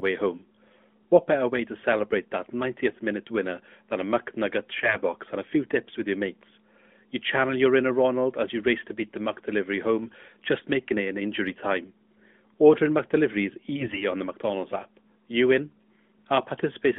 way home. What better way to celebrate that 90th minute winner than a McNugget share box and a few tips with your mates? You channel your inner Ronald as you race to beat the McDelivery home, just making it in injury time. Ordering McDelivery is easy on the McDonald's app. You in? Are participating